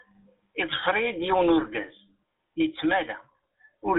Iḍfer-iyi-d yiwen urgaz, yettmala, ur